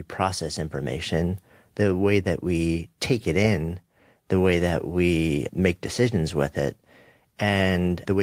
process information, the way that we take it in, the way that we make decisions with it, and the way